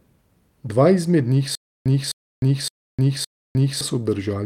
Dva izmed njih pa so obdržali